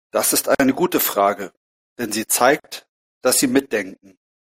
Das ist eine gute Frage, denn sie zeigt, dass Sie mitdenken.